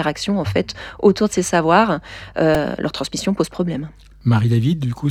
d'interaction en fait autour de ces savoirs, leur transmission pose problème. Marie-David, du coup,